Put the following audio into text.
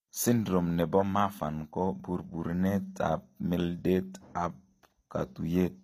Syndrome nebo marfan ko burburenet ab meldet ab katuiyet